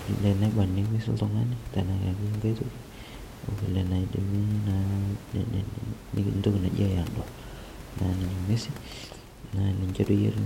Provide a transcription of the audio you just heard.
ng'wesi.